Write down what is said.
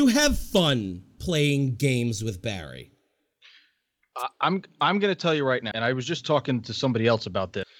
have fun playing games with Barry? Uh, I'm I'm gonna tell you right now, and I was just talking to somebody else about this.